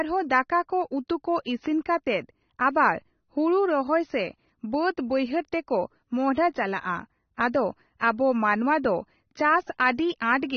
ᱟᱨᱦᱚᱸ ᱫᱟᱠᱟ ᱠᱚ ᱩᱛᱩ ᱠᱚ ᱤᱥᱤᱱ ᱠᱟᱛᱮᱫ ᱟᱵᱟᱨ ᱦᱩᱲᱩ ᱨᱚᱦᱚᱭ ᱥᱮ ᱵᱟᱹᱫ ᱵᱟᱹᱭᱦᱟᱹᱲ ᱛᱮᱠᱚ ᱢᱚᱦᱰᱦᱟ ᱪᱟᱞᱟᱜᱼᱟ ᱟᱫᱚ ᱟᱵᱚ ᱢᱟᱱᱣᱟ ᱫᱚ ᱪᱟᱥ ᱟᱹᱰᱤ ᱟᱴᱜᱮ